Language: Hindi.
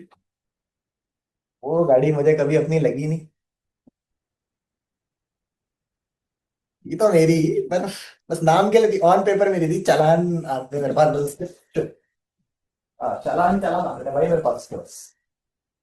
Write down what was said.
वो गाड़ी मुझे कभी अपनी लगी नहीं ये तो मेरी ही, पर बस नाम के लिए ऑन पेपर मेरी थी चालान आते मेरे पास बस उसके च- हाँ, चालान चालान आते थे भाई मेरे पास उसके बस